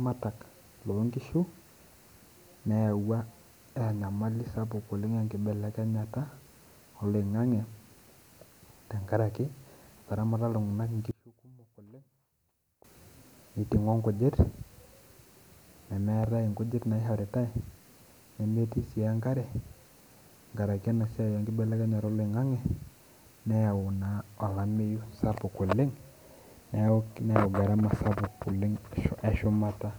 laramatak loo inkishu, neawua enyamali sapuk oleng enkibelekenyata eloing'ang'e, tengaraki etaramata iltunganak inkishu kumok oleng, neitung'o inkujit, nemeetae inkujit naishoritae, nemetii sii enkare tengaraki ena siai enkibelekenyata eloing'ang'e neayau naa olameiyu sapuk oleng neyau garama sapuk oleng eshumata.